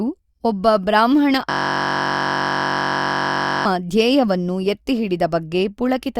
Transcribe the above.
ಒಬ್ಬ ಬ್ರಾಹ್ಮಣ ಧ್ಯೇಯವನ್ನು ಎತ್ತಿಹಿಡಿದ ಬಗ್ಗೆ